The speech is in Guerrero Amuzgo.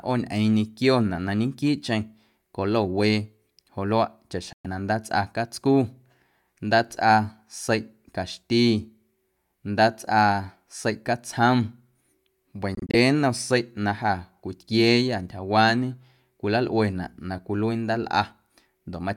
ꞌooñꞌeeⁿ ñequionaꞌ na ñenquiiꞌcheⁿ colowee joꞌ na chaꞌxjeⁿ ndaatsꞌa catscu, ndaatsꞌa seiꞌ caxti, ndaatsꞌa seiꞌ catsjom wendyee nnom seiꞌ na jâ cwitquia̱a̱yâ ntyjawaañe cwilalꞌuenaꞌ na cwiluii ndaalꞌa ndoꞌ